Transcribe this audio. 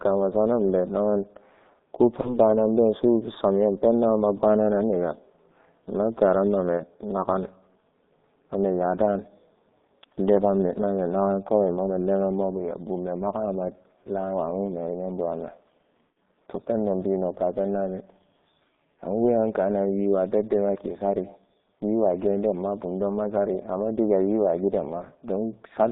kamesara nan nma nagan ko pen banan been su san nyarum penan ma baanananniga nnak karan mame baananigan mame yadan lebban mame bumme magaanan ma laan wa nwuume ra men baanan pendon biin nok to pendaan be weyan kaanan wiwa pendaan bega an weyan ka nan wiwa bebbema nke sari wiwa giden ma sari amma diga nbewa giden do saden